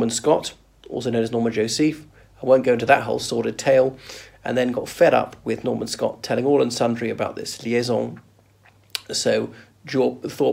Scott, also known as Norman Josiffe. I won't go into that whole sordid tale. And then got fed up with Norman Scott telling all and sundry about this liaison. So Thorpe